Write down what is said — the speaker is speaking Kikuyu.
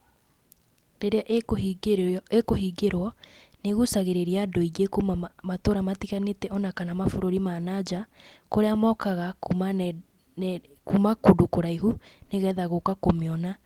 Rĩrĩa ĩkũhingĩrwo, nĩ ĩgucagĩrĩra andũ aingĩ kuuma matũra matiganĩte ona kana mabũrũri ma na nja, kũrĩa mokaga kuuma kũndũ kũraihu, nĩgetha gũka kũmĩona,